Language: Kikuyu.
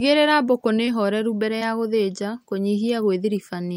Tigirĩra mbũkũ nĩhoreru mbere ya gũthĩnja kũnyihia gwĩthirĩbania